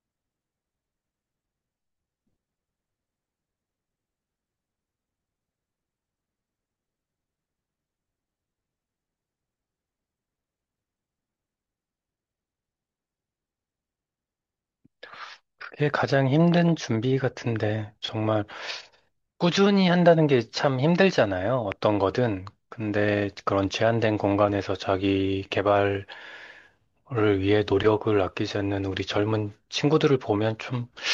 그게 가장 힘든 준비 같은데, 정말 꾸준히 한다는 게 참 힘들잖아요. 어떤 거든. 근데 그런 제한된 공간에서 자기 개발 를 위해 노력을 아끼지 않는 우리 젊은 친구들을 보면 좀